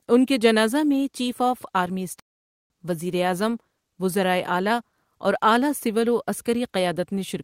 ان کے جنازہ میں چیف آف آرمی اسٹاف، وزیر اعظم، وزرائے اعلیٰ اور اعلیٰ سول و عسکری قیادت نے